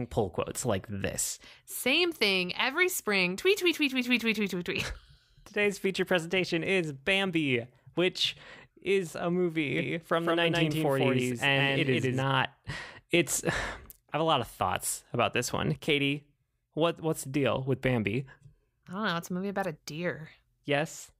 pull quotes like this. Same thing every spring. Tweet, tweet, tweet, tweet, tweet, tweet, tweet, tweet, tweet. Today's feature presentation is Bambi, which is a movie from the 1940s, and it is not. It's. I have a lot of thoughts about this one, Katie. What what's the deal with Bambi? I don't know. It's a movie about a deer. Yes,